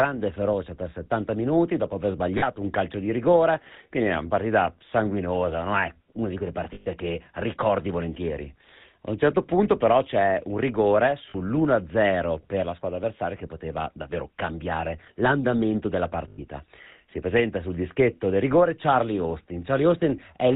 grande ferocia per 70 minuti, dopo aver sbagliato un calcio di rigore, quindi è una partita sanguinosa, non è una di quelle partite che ricordi volentieri. A un certo punto però c'è un rigore sull'1-0 per la squadra avversaria che poteva davvero cambiare l'andamento della partita. Si presenta sul dischetto del rigore Charlie Austin. Charlie Austin è il